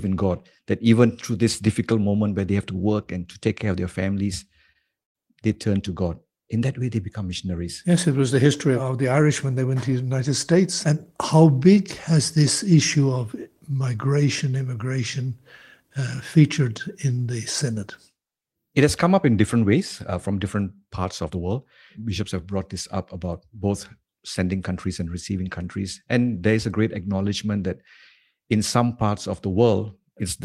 in God that even through this difficult moment where they have to work and to take care of their families, they turn to God. In that way, they become missionaries. Yes, it was the history of the Irish when they went to the United States. And how big has this issue of migration, immigration, uh, featured in the Synod? It has come up in different ways uh, from different parts of the world. Bishops have brought this up about both sending countries and receiving countries. And there is a great acknowledgement that in some parts of the world, it's